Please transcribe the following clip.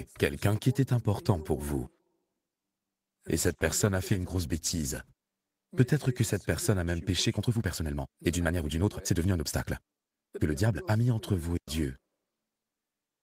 quelqu'un qui était important pour vous. Et cette personne a fait une grosse bêtise. Peut-être que cette personne a même péché contre vous personnellement, et d'une manière ou d'une autre, c'est devenu un obstacle que le diable a mis entre vous Dieu.